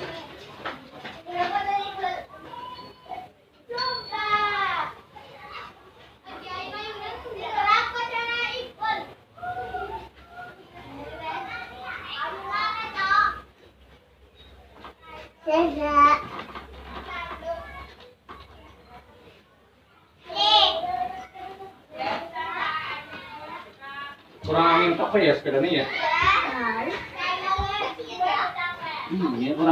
kurang angin apa ya sepeda ini ya? Hmm, iya, ini